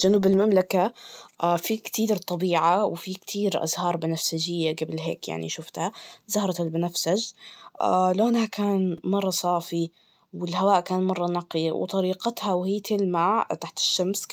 جنوب المملكة, في كتيدر- طبيعة وفي كتير أزهار بنفسجية قبل هيك يعني شفتها, زهرة البنفسج, لونها كان مرة صافي, والهواء كان مرة نقي, طريقتها وهي تلمع تحت الشمس,